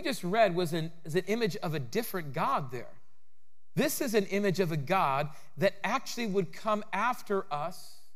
just read was an, is an image of a different God there. This is an image of a God that actually would come after us